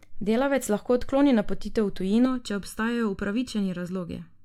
Delavec lahko odkloni napotitev v tujino, če obstajajo opravičeni razlogi.